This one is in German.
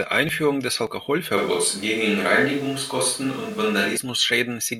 der Einführung des Alkoholverbots gingen Reinigungskosten und Vandalismusschäden